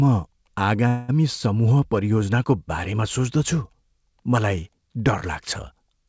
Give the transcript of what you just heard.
म आगामी समूह परियोजनाको बारेमा सोच्दछु मलाई डर लाग्छ